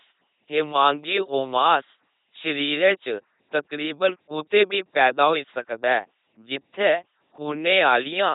haemangiomas शरीरै च तकरीबन कुतै बी पैदा होई सकदा ऐ जित्थै खूनै आह्‌लियां